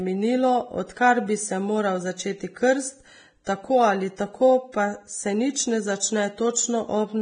minilo, odkar bi se moral začeti krst, tako ali tako pa se nič ne začne točno ob